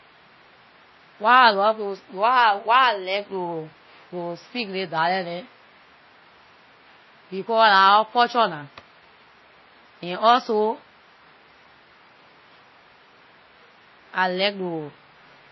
Why I love to- why i- why I like to- to speak this dialects dem, because that our culture nah, and also I like to